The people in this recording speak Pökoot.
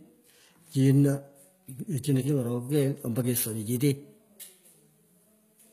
chino chino king'orokoikei ambo kestoni chete,